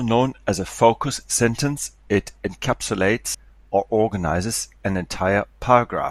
known as a focus sentence, it encapsulates or organizes an entire paragraph.